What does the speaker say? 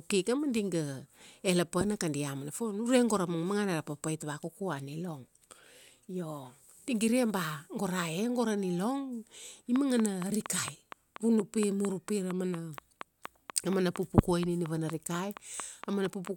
ruk ika ma diga ele pa na kadia mana phone. Nunure go ra mangmangana ra papait vakuku a nilong. Io, di gire ba go ra e go ra nilong, i mangana arikai. Vuna pi, mur upi ra mana, a mana pupukuai nina i vana rikai. A mana pupukuai